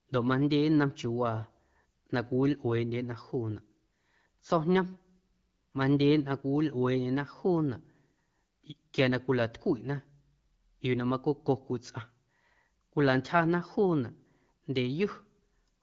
ndoꞌ majndye nnom chiuuwaa cwiwilꞌueeꞌndye nnꞌaⁿ juunaꞌ, tsjo̱ꞌjñom majndye nnꞌaⁿ cwiwilꞌueeꞌndyena juunaꞌ quia na cwilatcwiꞌnaꞌ yuu na macoco cwii tsꞌaⁿ cwilantyjana juunaꞌ ndyeꞌyu